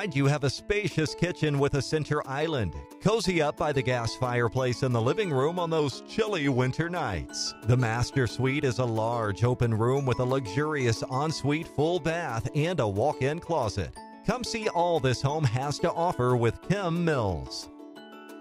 you have a spacious kitchen with a center island. Cozy up by the gas fireplace in the living room on those chilly winter nights. The master suite is a large open room with a luxurious ensuite full bath and a walk-in closet. Come see all this home has to offer with Kim Mills.